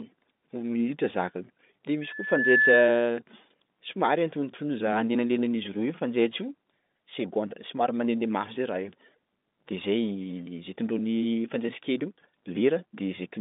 minitra zaka io, de misy koa fanjaitra somary antonontonony za- anelanelan'izy roa io fanjaitra io, segondra somary mandendeha mafy zay raha io; de zay ze tondron'ny fanjaitra kely io lera, de zay